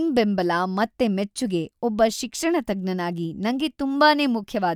ಬೆಂಬಲ ಮತ್ತೆ ಮೆಚ್ಚುಗೆ ಒಬ್ಬ ಶಿಕ್ಷಣತಜ್ಞನಾಗಿ ನಂಗೆ ತುಂಬಾನೇ ಮುಖ್ಯವಾದ್ದು.